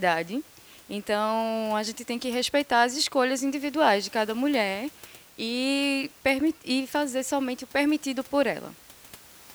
liberdade então, a gente tem que respeitar as escolhas individuais de cada mulher e, e fazer somente o permitido por ela.